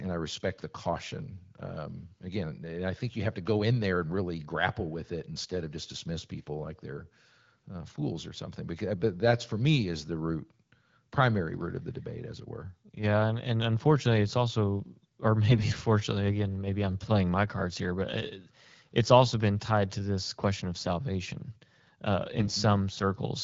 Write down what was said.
and I respect the caution. Um, again, I think you have to go in there and really grapple with it instead of just dismiss people like they're uh, fools or something. Because, uh, but that's for me is the root, primary root of the debate, as it were. Yeah, and, and unfortunately, it's also, or maybe fortunately, again, maybe I'm playing my cards here, but uh, it's also been tied to this question of salvation. Uh, in some circles,